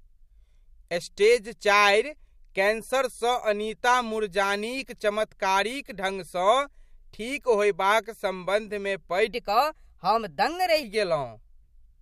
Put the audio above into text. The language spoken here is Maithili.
स्टेज चारि कैंसरसँ अनीता मूरजानीक चमत्कारिक ढङ्गसँ ठीक होयबाक सम्बन्धमे पढ़ि कऽ हम दङ्ग रहि गेलहुँ।